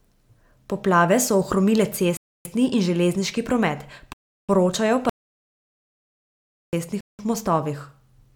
Poplave so ohromile cestni in želežniški promet, poročajo avtocestnih mostovih.